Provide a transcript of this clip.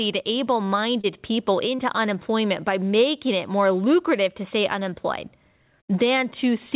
able minded people into unemployment by making it more lucrative to stay unemployed than to seek